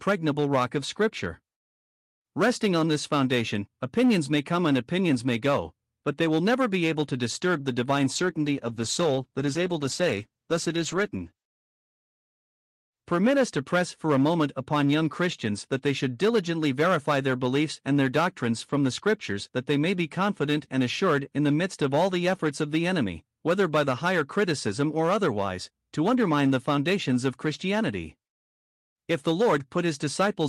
impregnable rock of Scripture. Resting on this foundation, opinions may come and opinions may go, but they will never be able to disturb the divine certainty of the soul that is able to say, Thus it is written. Permit us to press for a moment upon young Christians that they should diligently verify their beliefs and their doctrines from the Scriptures that they may be confident and assured in the midst of all the efforts of the enemy, whether by the higher criticism or otherwise, to undermine the foundations of Christianity. If the Lord put his disciples